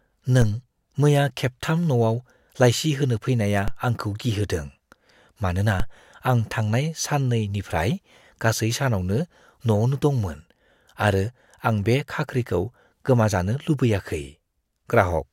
नों मैया खेबथाम न'आव लाइसि होनो फैनाया आंखौ गिहोदों, मानोना आं थांनाय सान 2 निफ्राय गासै सानावनो न'आवनो दंमोन आरो आं बे खाख्रिखौ गोमाजानो लुबैयाखै। (ग्राहक)